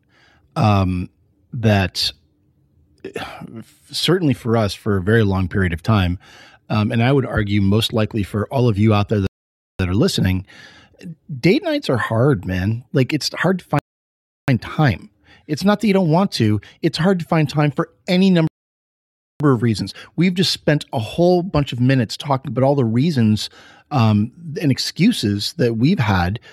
um, that certainly for us for a very long period of time, um, and I would argue most likely for all of you out there that are listening, date nights are hard, man. Like it's hard to find time. It's not that you don't want to, it's hard to find time for any number of reasons. We've just spent a whole bunch of minutes talking about all the reasons um, and excuses that we've had